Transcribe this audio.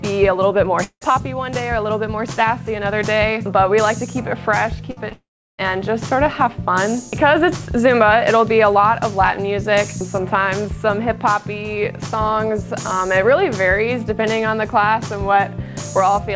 be a little bit more hoppy one day or a little bit more sassy another day, but we like to keep it fresh, keep it and just sort of have fun. Because it's Zumba, it'll be a lot of Latin music, sometimes some hip hoppy songs. Um, it really varies depending on the class and what we're all feeling